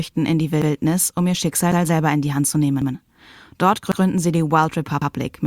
flüchten in die Wildnis, um ihr Schicksal selber in die Hand zu nehmen. Dort gründen sie die Wild Republic